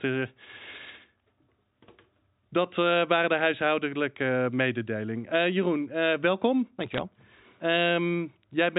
is. dat waren de huishoudelijke mededeling. Jeroen, welkom. Dankjewel. Um, Jij